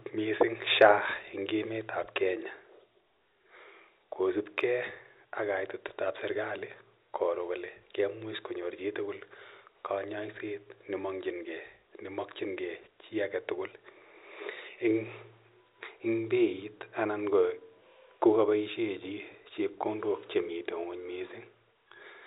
missing' SHA en emetap Kenya kospgei ak kaititet ap serkali koro kole kemuch konyorchigei tugul kanyaiset ne makchin ge chi age tugul, eng' peit anan kokapaishe chi chepkondok che mitei ng'uny missing'